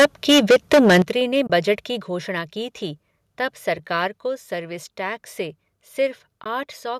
तब की वित्त मंत्री ने बजट की घोषणा की थी, तब सरकार को सर्विस टैक्स से, सिर्फ़ आठ सौ